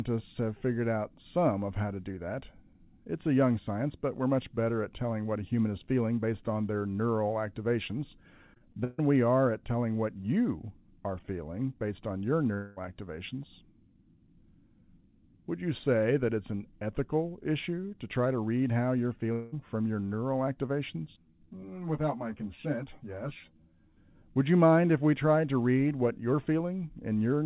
have figured out some of how to do that, it's a young science, but we're much better at telling what a human is feeling based on their neural activations than we are at telling what you are feeling based on your neural activations. Would you say that it's an ethical issue to try to read how you're feeling from your neural activations? Mm, without my consent, yes. Would you mind if we tried to read what you're feeling in your